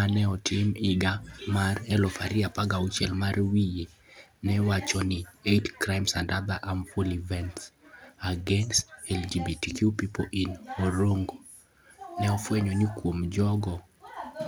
ne otim e higa mar 2016 ma wiye ne wacho ni "Hate Crimes and Other Hateful Events Against LGBT People in Orongo" ne ofwenyo ni kuom